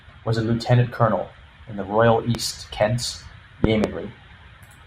was a Lieutenant-Colonel in the Royal East Kent Yeomanry.